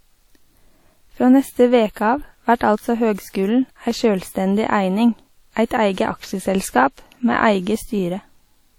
Frå neste veke av vert altså høgskulen ei sjølvstendig eining, eit eige aksjeselskap med eige styre.